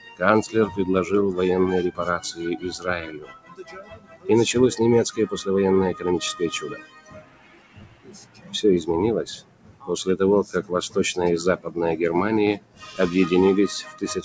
канцлер предложил военные репарации Израилю. И началось немецкое послевоенное экономическое чудо. Все изменилось после того, как Восточная и Западная Германии объединились в